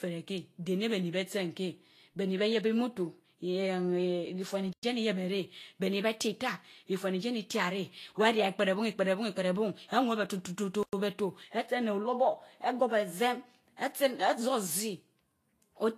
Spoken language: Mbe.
ifere kéh, dehneh beni be tsen kéh. Beh ni beh yeb imutu eeen ifuen ijien iyebeh reh, behni beti ita ifue ijien itia reh, waya ikpere ibun ikpkere ibun anweh betututu oto atsen olorbo, pgorb bezem, aten, azórzi otan